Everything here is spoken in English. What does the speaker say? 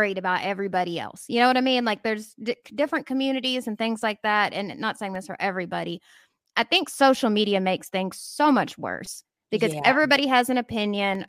about everybody else. You know what I mean? Like there's d- different communities and things like that. And not saying this for everybody. I think social media makes things so much worse because yeah. everybody has an opinion.